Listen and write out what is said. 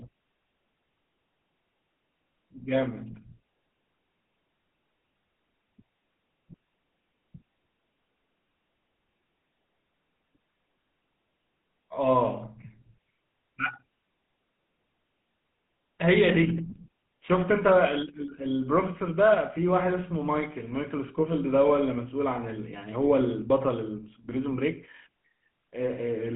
جامد اه هي دي شفت انت ال... ال... البروفيسور ده في واحد اسمه مايكل مايكل سكوفيلد ده هو اللي مسؤول عن ال... يعني هو البطل البريزون بريك آه، آه،